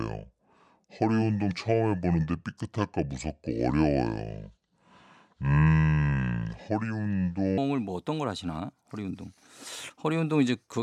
거래요. 허리 운동 처음 해보는데 삐끗할까 무섭고 어려워요. 음, 허리 운동을 뭐 어떤 걸 하시나? 허리 운동. 허리 운동 이제 그